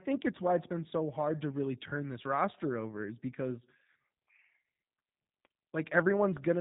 think it's why it's been so hard to really turn this roster over is because like everyone's good